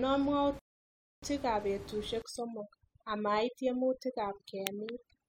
mwautikap betushek somok amait tyemutikaab kemik.